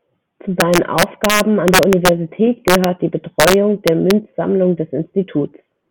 Zu seinen Aufgaben an der Universität gehört die Betreuung der Münzsammlung des Instituts.